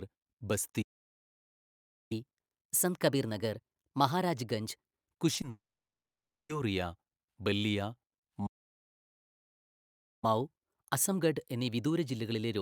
ബസ്തി, സന്ത് കബീർ നഗർ, മഹാരാജ്ഗഞ്ച്, കുശിനഗർ, ദിയോറിയ, ബല്ലിയ, മൗ, അസംഗഡ് എന്നീ വിദൂര ജില്ലകളിലെ രോഗികൾക്ക്